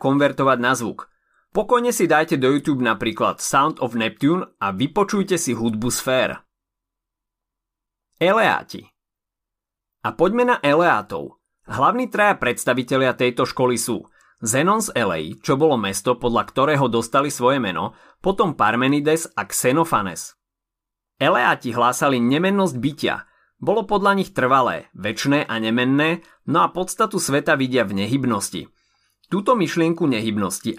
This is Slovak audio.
konvertovať na zvuk. Pokojne si dajte do YouTube napríklad Sound of Neptune a vypočujte si hudbu sfér. Eleáti A poďme na Eleátov. Hlavní traja predstavitelia tejto školy sú Zenon z Elei, čo bolo mesto, podľa ktorého dostali svoje meno, potom Parmenides a Xenofanes. Eleáti hlásali nemennosť bytia – bolo podľa nich trvalé, väčšné a nemenné, no a podstatu sveta vidia v nehybnosti. Túto myšlienku nehybnosti